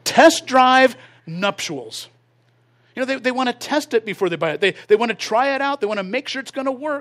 test drive nuptials. You know, they, they want to test it before they buy it. They, they want to try it out. They want to make sure it's going to work,